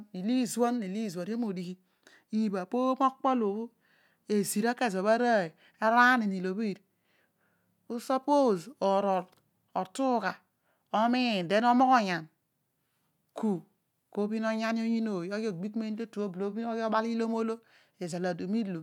omiin den omoghonyan ku, kobhin onyani oyiin ooy oghi ogbikim: totu blodio oghi obal ilom olo izal aduma ilo